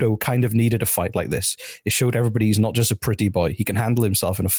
kind of needed a fight like this. It showed everybody he's not just a pretty boy; he can handle himself in a